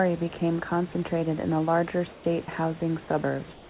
became concentrated in the larger state housing suburbs.